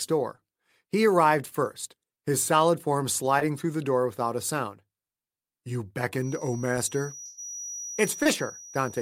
door. He arrived first, his solid form sliding through the door without a sound. You beckoned, O master? It's Fisher, Dante said.